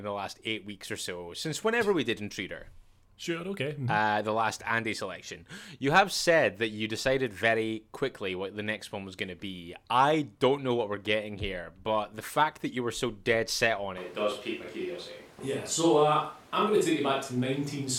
the last eight weeks or so since whenever we did Intruder. Sure, okay. Mm-hmm. Uh, the last Andy selection. You have said that you decided very quickly what the next one was going to be. I don't know what we're getting here, but the fact that you were so dead set on it does pique my curiosity. Yeah, so uh, I'm going to take you back to 1974